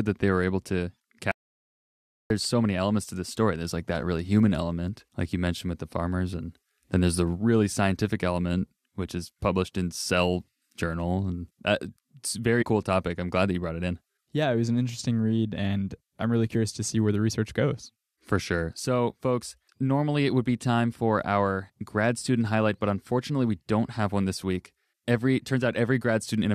that they were able to capture there's so many elements to this story. There's like that really human element, like you mentioned with the farmers, and then there's the really scientific element, which is published in Cell Journal, and uh, it's a very cool topic. I'm glad that you brought it in. Yeah, it was an interesting read, and I'm really curious to see where the research goes. For sure. So, folks, normally it would be time for our grad student highlight, but unfortunately, we don't have one this week. Every turns out every grad student in